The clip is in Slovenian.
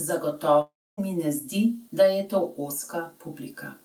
Zagotovo mi ne zdi, da je to ozka publika.